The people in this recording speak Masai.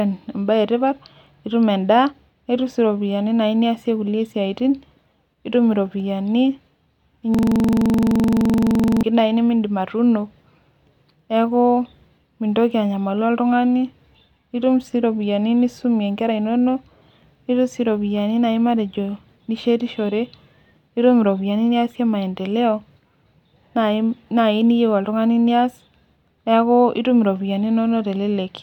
ebae etipat, itum edaa nitum sii iropiyiani naaji niyasie kulie siatin, nitum iropiyiani, daikin naaji nimidim atuuno. neeku , nimintoki anyamalu oltungani, nitum sii ropiyiani nisumie nkera inonok. nitum sii iropiyiani naaji matejo nishetishore. ntum iropiyiani naaji niyasie maendeleo naaji niyieu teleleki.